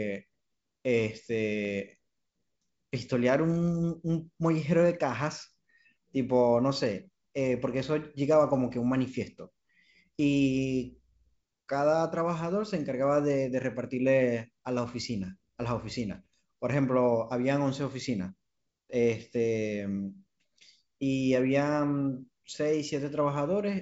que este, pistolear un, un mollejero de cajas, tipo, no sé, eh, porque eso llegaba como que un manifiesto. Y cada trabajador se encargaba de, de repartirle a la oficina, a las oficinas. Por ejemplo, habían 11 oficinas, este, y habían 6 7 trabajadores,